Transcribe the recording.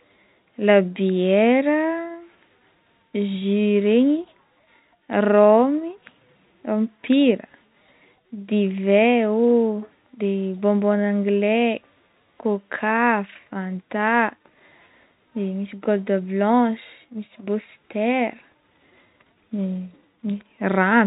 labiera, jus regny, rhomy, rhomy pira, divay ooo de bonbon anglais, coca, fanta, de misy gold blanche misy booster, rano.